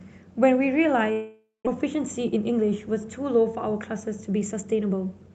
but we realised proficiency in English was too low for our classes to be sustainable